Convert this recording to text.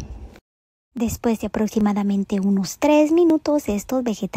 Después de aproximadamente unos 3 minutos, estos vegetales